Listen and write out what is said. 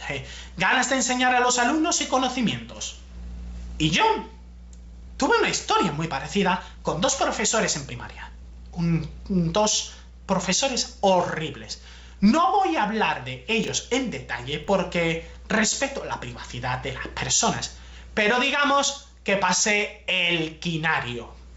ganas de enseñar a los alumnos y conocimientos. Y yo tuve una historia muy parecida con dos profesores en primaria. dos profesores horribles. No voy a hablar de ellos en detalle porque respeto la privacidad de las personas, pero digamos que pasé el quinario.